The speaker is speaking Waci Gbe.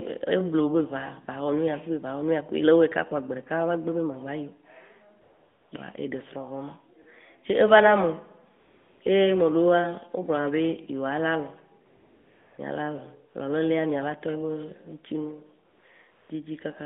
eble wò be va, va wɔ nu ya ku ye, va wɔ nu ya ku ye. Le wɔm kakaaa kpoa gbeɖeka ava gbe be magba yi o, kpoa eɖesrɔ̃ vɔ yema. Ce evana me, be meɖewoa wo gblɔna be yewo alalɔ, alɔlelea, mìava tɔ ye be ŋtinuwo dzidzi